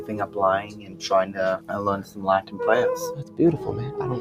Giving up lying and trying to uh, learn some Latin prayers. That's beautiful, man. I don't